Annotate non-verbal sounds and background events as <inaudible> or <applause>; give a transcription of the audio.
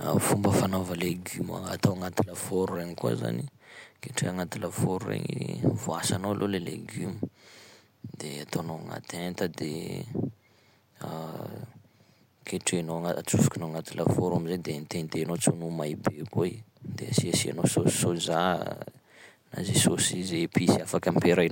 Fomba fanaova legioma agna- atao gnaty lafaoro regny koa zany, ketreha agnaty lafaoro regny: voasanao aloha le legiomo, de ataonao agnaty enta, de <hesitation> ketrehanao agna- atsofokinao agnaty lafaoro amizay, de hententehanao tsao no ho may be koa i, de asiasianao saosy soja a, na zay saosy sy izay episy afaky ampiarahinao